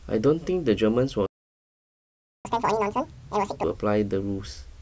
I don't think the Germans will stand for any nonsense and will seek to apply the rules